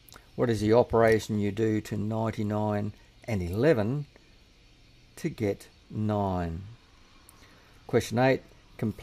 What is the operation you do to 99 and 11 to get 9? Question 8. Complete